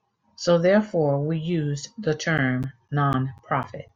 So, therefore we used the term non-profit.